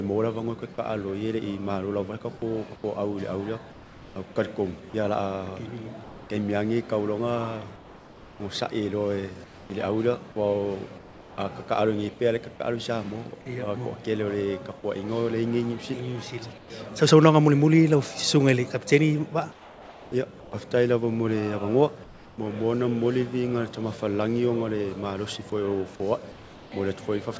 mo lava goe koe kaaloi e leʻi malo lava kako kako au i le au lea au kalikou ia laa keimiagi kauloga go saʻi lo e i le au lea wao kakaaloi pea le kakaaloi sa mo ko akele o le kapuaʻiga o le igiigi usili sausaunaga mulimuli lau fisuga i le kapiteni va'a ia afitai lava e mo le avagoa ma mo na mo le o ga le malosi foi o foaʻi mo le atu foi